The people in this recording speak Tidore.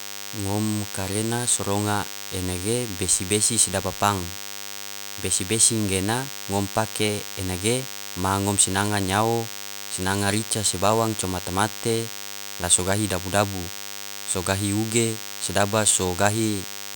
Ngom karena so ronga ena ge besi-besi se daba pang, besi-besi gena ngom pake ena ge maha ngom sinanga nyao, sinanga rica se bawang coma tamate, la so gahi dabu-dabu so gahi uge sedaba so gahi